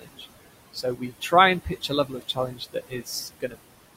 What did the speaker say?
challenge. So, we try and pitch a level of challenge that is going to